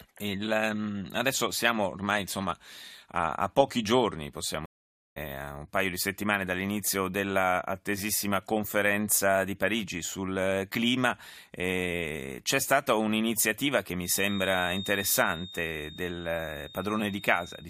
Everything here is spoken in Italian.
Il, ehm, adesso siamo ormai insomma, a, a, pochi giorni, possiamo dire, a un paio di settimane dall'inizio della attesissima conferenza di Parigi sul clima. Eh, c'è stata un'iniziativa che mi sembra interessante del padrone di casa